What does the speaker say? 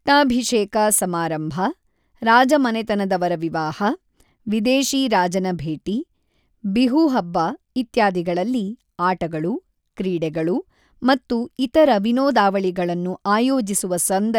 ಪಟ್ಟಾಭಿಷೇಕ ಸಮಾರಂಭ, ರಾಜಮನೆತನದವರ ವಿವಾಹ, ವಿದೇಶಿ ರಾಜನ ಭೇಟಿ, ಬಿಹು ಹಬ್ಬ ಇತ್ಯಾದಿಗಳಲ್ಲಿ ಆಟಗಳು, ಕ್ರೀಡೆಗಳು ಮತ್ತು ಇತರ ವಿನೋದಾವಳಿಗಳನ್ನು ಆಯೋಜಿಸುವ